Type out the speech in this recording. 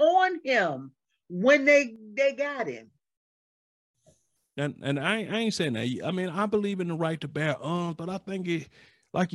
on him when they they got him. And and I, I ain't saying that. I mean, I believe in the right to bear arms, but I think it, like